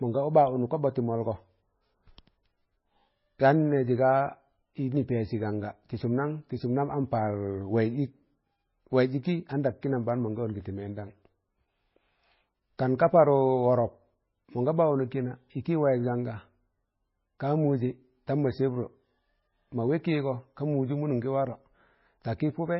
mọn gọ ba ọnụk kobo ti mọlgọ, yan nẹjị ga ịnị pesị ganga ti sụm nang? tị sụm mam an paar waịz ịk, waịz ịki nda kịnam baan mọnga ọngị tị mẹndang kan ka pọrọ wọrọp, mọnga ɓa ọnụk kịna ịkị waịz ganga, ka mụjẹ ndam mọ sẹbdọ mọ wẹ kịịgọ, ka mụjẹ mọnọm gị warọ, takị pụbẹị,